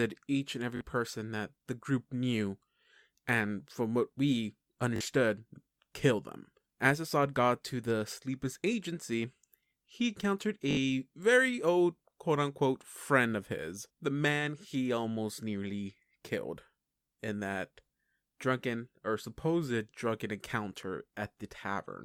each and every person that the group knew, and from what we understood, kill them. As Assad got to the Sleepless Agency, he encountered a very old quote unquote friend of his, the man he almost nearly killed in that drunken or supposed drunken encounter at the tavern.